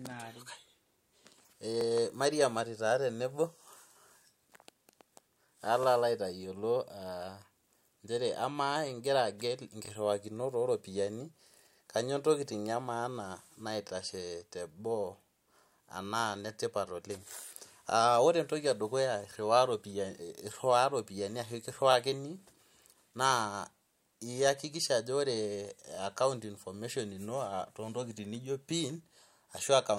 Mairiamari taa tenebo alo aitayiolo nchere amaa igira agel inkirhiwarikinot oropiyiani kainyoo intokiting emaana naidim aitashe teboo anaa inetipat oleng Ore entoki edukuya irhiwaa ropiani ashu kirhiwakini naa iyakikisha ajo ore account information ino too ntokiting nijon pin ashu account